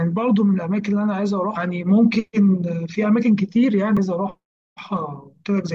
برضو من الأماكن اللي أنا عايز أروحها يعني ممكن آه، في أماكن كتير يعني عايز أروحها قلت لك زي